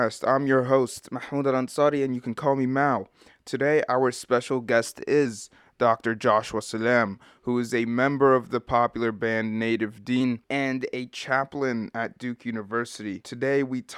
I'm your host, Mahmoud Elansary, and you can call me Mao. Today, our special guest is Dr. Joshua Salaam, who is a member of the popular band Native Deen and a chaplain at Duke University. Today, we